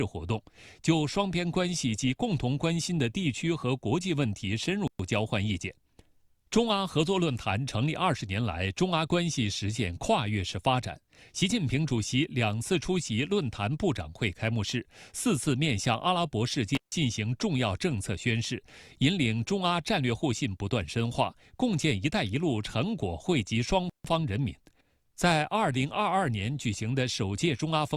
活动，就双边关系及共同关心的地区和国际问题深入交换意见。中阿合作论坛成立二十年来，中阿关系实现跨越式发展。习近平主席两次出席论坛部长会开幕式，四次面向阿拉伯世界进行重要政策宣示，引领中阿战略互信不断深化，共建“一带一路”成果惠及双方人民。在2022年举行的首届中阿峰